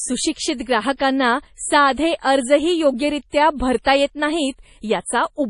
सुशिक्षित ग्राहकांना साधे अर्जही योग्यरीत्या भरता येत नाहीत याचा